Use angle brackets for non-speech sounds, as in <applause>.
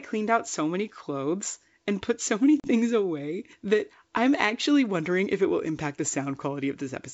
cleaned out so many clothes and put so many <laughs> things away that I'm actually wondering if it will impact the sound quality of this